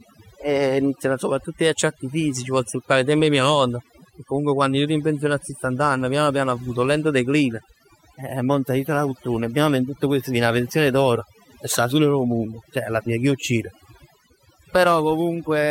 E inizia soprattutto con gli acciacchi fisici, t' pozz purtà i tempi 'e mio nonno, che comunque quann 'e jut in penzione 'a sessant'anni piano piano ha avuto un lento declino, e mo nun s'aiz dà pultrona. Mio nonno in tutto questo piglia 'na penzione d'oro e sta 'a fine dò munno, ceh alla fine chi 'o accir. Però comunque